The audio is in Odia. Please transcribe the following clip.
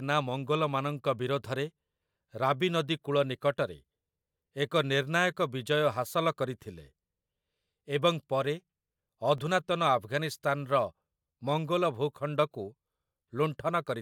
ସେନା ମଙ୍ଗୋଲମାନଙ୍କ ବିରୋଧରେ ରାବି ନଦୀ କୂଳ ନିକଟରେ ଏକ ନିର୍ଣ୍ଣାୟକ ବିଜୟ ହାସଲ କରିଥିଲେ ଏବଂ ପରେ ଅଧୁନାତନ ଆଫଗାନିସ୍ତାନର ମଙ୍ଗୋଲ ଭୂଖଣ୍ଡକୁ ଲୁଣ୍ଠନ